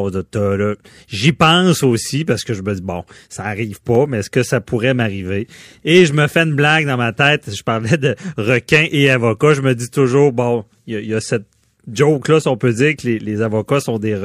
De J'y pense aussi parce que je me dis, bon, ça arrive pas, mais est-ce que ça pourrait m'arriver? Et je me fais une blague dans ma tête. Je parlais de requins et avocats. Je me dis toujours, bon, il y a cette joke là, on peut dire que les, avocats sont des